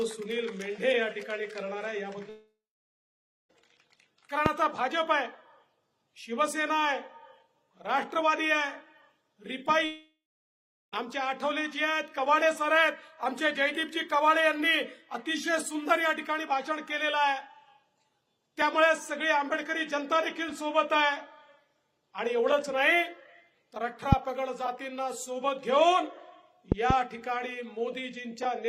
तो सुनील मेंढे या ठिकाणी करणार आहे याबद्दल कारण आता भाजप आहे शिवसेना आहे राष्ट्रवादी आहे रिपाई आमचे आठवलेजी आहेत कवाडे सर आहेत आमचे जयदीपजी कवाडे यांनी अतिशय सुंदर या ठिकाणी भाषण केलेलं आहे त्यामुळे सगळी आंबेडकरी जनता देखील सोबत आहे आणि एवढंच नाही तर अठरा पगड जातींना सोबत घेऊन या ठिकाणी मोदीजींच्या